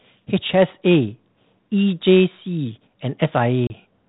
H S A E J C and S I A